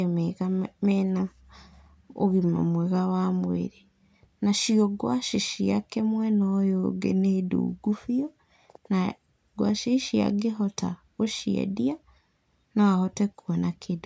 mega mena ũgima mwega wa mwĩrĩ. Nacio ngwacĩ ciake mwena ũyũ ũngĩ nĩ ndungu biũ, na ngwacĩ ici angĩhota gũciendia, no ahote kuona kĩndũ